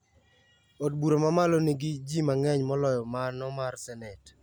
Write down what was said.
Od bura mamalo nigi jii mang`eny moloyo mano mar senet